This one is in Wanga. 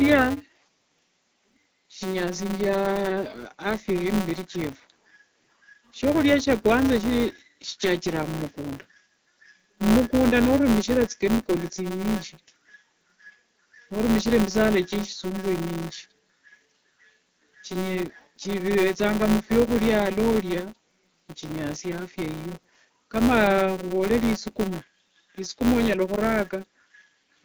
shinyashingia afya yemiviri kiefu, shiokhuria shiakwanza sichakiranga mmukunda, mmukunda norumikhira thichemical thinyingi, norumikhira emisala che sisungu minji, chivethanga mufyokhuria noria nichinyasia afya yiyo, kama khuvole risukuma, risukuma onyala khuraka